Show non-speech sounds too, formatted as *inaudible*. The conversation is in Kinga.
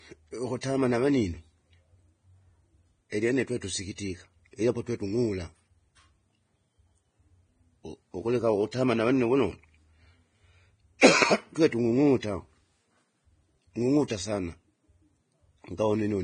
Ukutama navanino, ilyene twetusikitika, ilyapo twetungiura, *noise* u- ukuleka ukutama navanino vunonu *noise* tuwe tung'ung'uta, ng'unguta sana, ungawa nuino